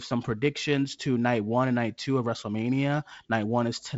some predictions to night one and night two of wrestlemania night one is